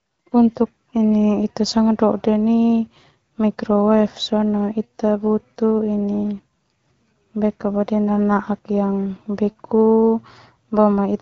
Dode ni microwave